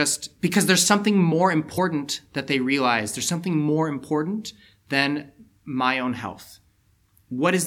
just because there's something more important that they realize. There's something more important than my own health what is